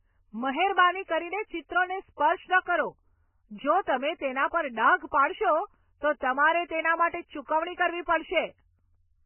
મહેરબાની કરીને ચિત્રોને સ્પર્શ ન કરો! જો તમે તેના પર ડાઘ પાડશો તો તમારે તેના માટે ચૂકવણી કરવી પડશે.